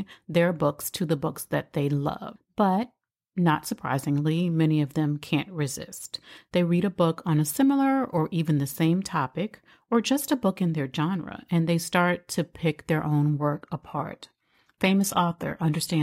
their books to the books that they love, but not surprisingly, many of them can't resist. They read a book on a similar or even the same topic, or just a book in their genre, and they start to pick their own work apart. Famous author understands